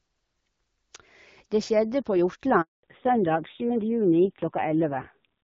Det skjedde på Hjortland, søndag 7. juni kl. 11.